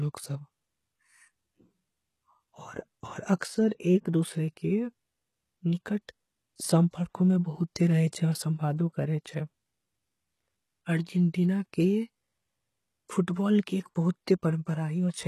एक दुसर के संपर्क में रहे छे संवादों। करे छे यहां फुटबॉल खेले जाए